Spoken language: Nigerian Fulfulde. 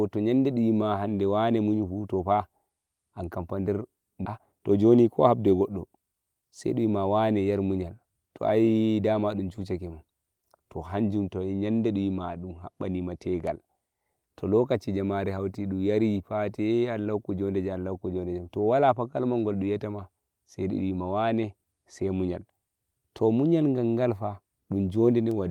to yande dun wima hande wane munyu to fa an kam fa nder nder ah to joni ko a habdu e goddo sei dum wima wane yar munyal to ai dama dum cucake ma to hanjum to wi yande dum wi dum habba ni ma tegal to lokaci jamare hauti dum yari fatiha ehh Allah hokku njode jam Allah hokku njode to wala fa kalmawol ngol dum wi'a ta ma sei dei dum wima wane sei munyal to munyal ngangal fa dum njode den waddi